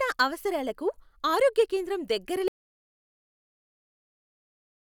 అవసరాలకు ఆరోగ్య కేంద్రం దగ్గరలో ఆనందంగా